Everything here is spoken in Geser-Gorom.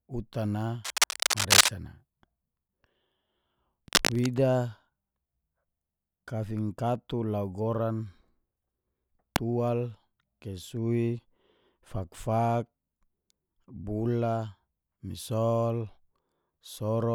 utan na, maresan a. Wida kafinkatu lau goran, tual. Kesui, fak-fak, bula, misol, sorong